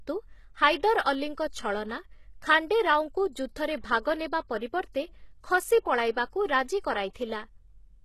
କିନ୍ତୁ ହାଇଦର୍‌ ଅଲ୍ଲୀଙ୍କ ଛଳନା, ଖାଣ୍ଡେ ରାଓଙ୍କୁ ଯୁଦ୍ଧରେ ଭାଗ ନେବା ପରିବର୍ତ୍ତେ ଖସି ପଳାଇବାକୁ ରାଜି କରାଇଥିଲା ।